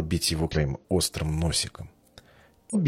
долбить его своим острым носиком. продолбила.